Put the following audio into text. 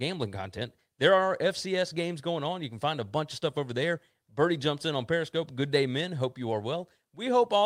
gambling content. There are FCS games going on. You can find a bunch of stuff over there. Birdie jumps in on Periscope. Good day, men. Hope you are well. We hope all